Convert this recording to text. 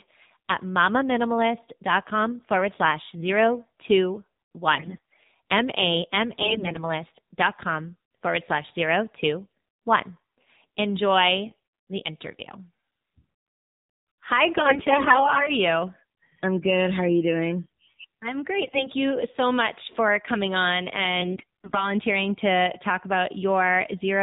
at mamaminimalist.com forward slash zero two one. M A M A minimalist.com forward slash zero two one. Enjoy the interview. Hi, Goncha. How are you? I'm good. How are you doing? I'm great. Thank you so much for coming on and volunteering to talk about your zero